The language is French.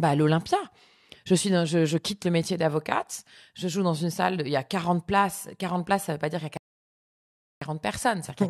bah, L'Olympia. Je, quitte le métier d'avocate, je joue dans une salle, il y a 40 places. 40 places, ça ne veut pas dire qu'il y a 40 personnes, c'est-à-dire